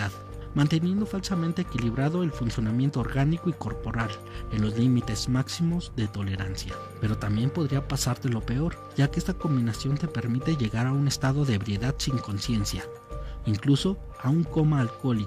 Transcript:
manteniendo falsamente equilibrado el funcionamiento orgánico y corporal en los límites máximos de tolerancia. Pero también podría pasarte lo peor, ya que esta combinación te permite llegar a un estado de ebriedad sin conciencia, incluso a un coma alcohólico,